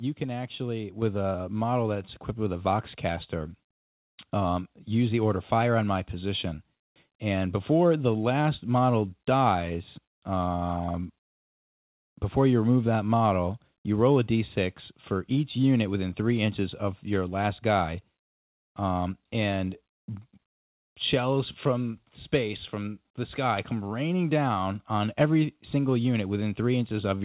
you can actually with a model that's equipped with a Voxcaster um, use the order fire on my position, and before the last model dies, um, before you remove that model, you roll a d6 for each unit within three inches of your last guy, um, and shells from space from the sky come raining down on every single unit within three inches of